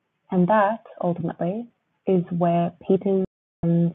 And that, ultimately, is where "Peter's Friends"